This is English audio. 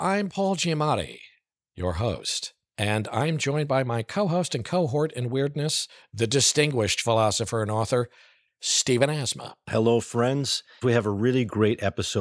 I'm Paul Giamatti, your host, and I'm joined by my co host and cohort in weirdness, the distinguished philosopher and author, Stephen Asma. Hello, friends. We have a really great episode